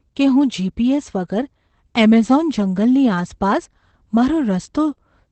કે હું જી.પી.એસ. વગર એમેઝોન જંગલની આસપાસ મારો રસ્તો